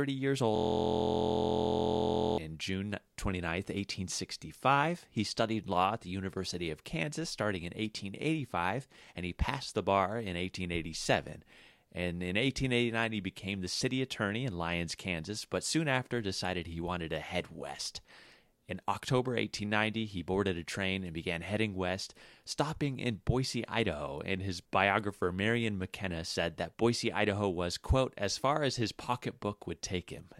years old in June 29, 1865. He studied law at the University of Kansas starting in 1885, and he passed the bar in 1887. And in 1889, he became the city attorney in Lyons, Kansas, but soon after decided he wanted to head west. In October 1890, he boarded a train and began heading west, stopping in Boise, Idaho. And his biographer, Marian McKenna, said that Boise, Idaho was, quote, as far as his pocketbook would take him,